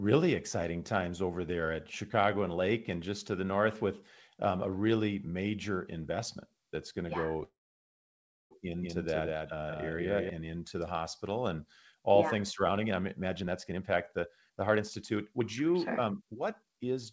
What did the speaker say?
really exciting times over there at Chicago and Lake and just to the north with um, a really major investment that's going to yeah. go into that uh, area and into the hospital and all yeah. things surrounding it. I imagine that's going to impact the, the Heart Institute. Would you, sure. um, what is